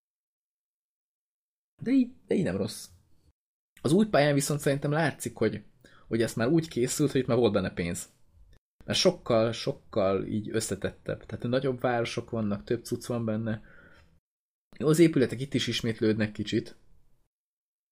de így, de így nem rossz. Az új pályán viszont szerintem látszik, hogy, hogy ezt már úgy készült, hogy itt már volt benne pénz. Mert sokkal, sokkal így összetettebb. Tehát nagyobb városok vannak, több cucc van benne. Az épületek itt is ismétlődnek kicsit,